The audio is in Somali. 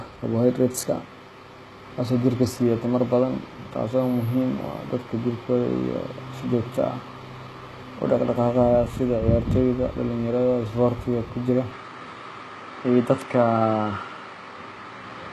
carbohydrates-ka, kuwaasoo jirka siiya tamar badan, taasoo muhiim u ah dadka jidhkooda si joogto ah u dhaqdhaqaaqaya sida ciyaartooyda, dhalinyarada isboortiga ku jira, iyo